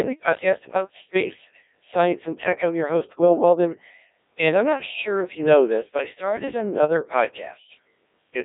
daily podcast about space, science, and tech. I'm your host, Will Walden, and I'm not sure if you know this, but I started another podcast. It's